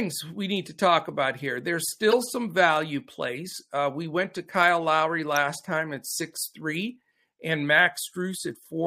things we need to talk about here. There's still some value plays. Uh, we went to Kyle Lowry last time at 6 3 and Max Strus at 4